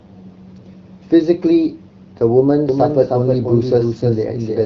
physically the woman suffered only bruises in the accident